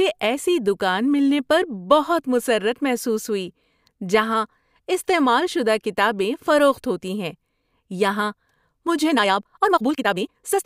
ایسی دکان ملنے پر بہت مسرت محسوس ہوئی جہاں استعمال شدہ کتابیں فروخت ہوتی ہیں۔ یہاں مجھے نایاب اور مقبول کتابیں سستے